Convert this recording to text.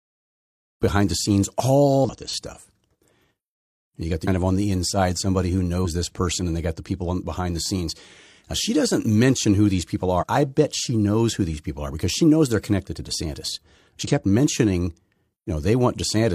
behind the scenes all about this stuff. You got, kind of on the inside, somebody who knows this person, and they got the people on, behind the scenes. Now, she doesn't mention who these people are. I bet she knows who these people are because she knows they're connected to DeSantis. She kept mentioning, you know, they want DeSantis